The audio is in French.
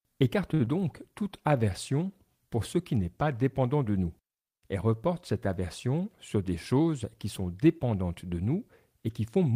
Écarte donc toute aversion pour ce qui n'est pas dépendant de nous, et reporte cette aversion sur des choses qui sont dépendantes de nous et qui font